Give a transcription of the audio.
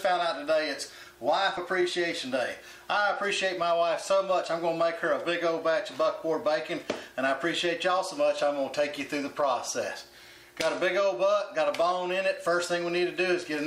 found out today it's Wife Appreciation Day. I appreciate my wife so much, I'm going to make her a big old batch of buckboard bacon, and I appreciate y'all so much, I'm going to take you through the process. Got a big old buck, got a bone in it. First thing we need to do is get a